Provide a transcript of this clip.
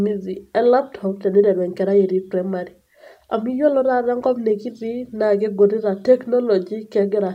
matumizi e laptop teniteru enkerai etiii primari. Amu iyiolo taata enkop nekitii naa igutitat teknoloji kegira